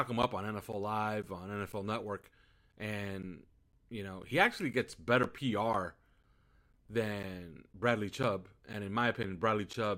him up on NFL Live, on NFL Network, and you know he actually gets better PR than Bradley Chubb. And in my opinion, Bradley Chubb